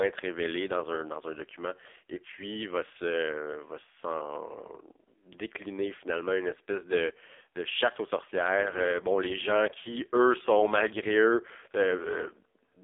être révélés dans un, document. Et puis, va se va s'en décliner finalement une espèce de, chasse aux sorcières. Mm-hmm. bon, les gens qui, eux, sont malgré eux,